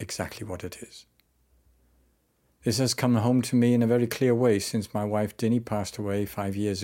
exactly what it is. This has come home to me in a very clear way since my wife Dinny passed away five years